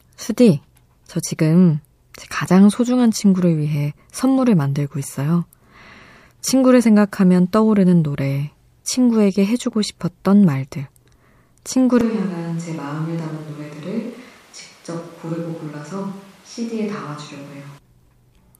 수디, 저 지금 가장 소중한 친구를 위해 선물을 만들고 있어요. 친구를 생각하면 떠오르는 노래, 친구에게 해주고 싶었던 말들, 친구를 향한 제 마음을 담은 노래들을 직접 고르고 골라서 CD에 담아주려고 해요.